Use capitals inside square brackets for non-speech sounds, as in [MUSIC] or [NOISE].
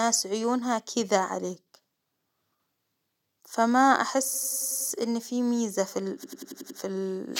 عيونها كذا عليك فما أحس إنه في ميزة في [HESITATION]